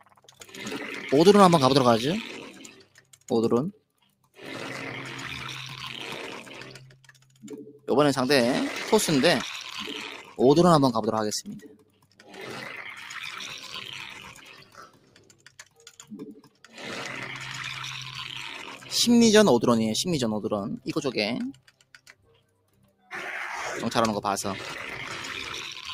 오드론 한번 가보도록 하죠 오드론 요번에 상대 토스인데 오드론 한번 가보도록 하겠습니다 심리전 오드론이에요 심리전 오드론 이거 저게 정찰하는 거 봐서